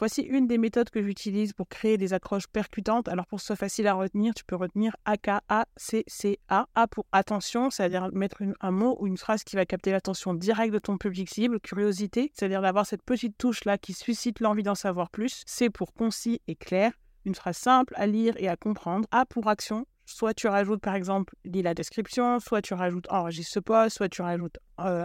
Voici une des méthodes que j'utilise pour créer des accroches percutantes. Alors pour que ce soit facile à retenir, tu peux retenir A-K-A-C-C-A. A pour attention, c'est-à-dire mettre un mot ou une phrase qui va capter l'attention directe de ton public cible. Curiosité, c'est-à-dire d'avoir cette petite touche-là qui suscite l'envie d'en savoir plus. C'est pour concis et clair. Une phrase simple à lire et à comprendre. A pour action, Soit tu rajoutes par exemple lis la description, soit tu rajoutes enregistre ce soit tu rajoutes euh,